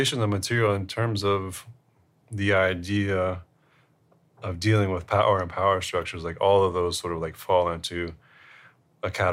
addition of material in terms of the idea of dealing with power and power structures, like all of those sort of like fall into a